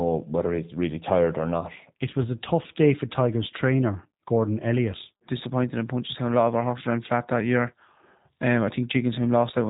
know whether he's really tired or not. It was a tough day for Tiger's trainer, Gordon Elliott. Disappointed in Punchestown lot of our horses ran flat that year. Um, I think Gigginstown lost out